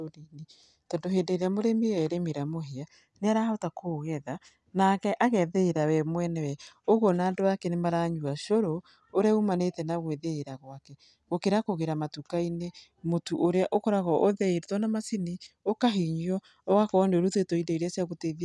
mabũrũri-inĩ, tondũ hĩndĩ ĩrĩa mũrĩmi erĩmĩra mũhĩa, nĩ arahota kũũgetha nake agethĩĩra we mwenyewe ũgũo ona andũ ake nĩ maranyua cũrũ, ũrĩa umanĩte na gũĩthĩira gwake, gũkĩra kũgĩra matuka-inĩ mũtu ũrĩa ũkoragwo ũthĩĩtwo na macini ũkahinyio ona ũgakorwo nĩ ũrutĩtwo indo iria cia gũteithia